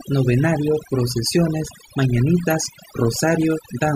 Novenario, Procesiones, Mañanitas, Rosario, Danza.